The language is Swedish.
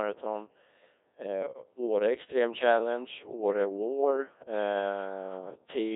Marathon, eh, Åre Extrem Challenge, Åre War, eh, Teo,